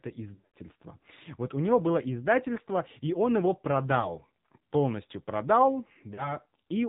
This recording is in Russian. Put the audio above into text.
издательство. Вот у него было издательство, и он его продал. Полностью продал, да, и